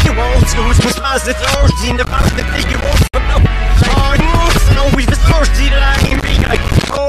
nigga, won't choose. Who's the it's ours. Gene, the spots, the thing you won't for no. Hard moves, and always the source, Gene, that I ain't be like. All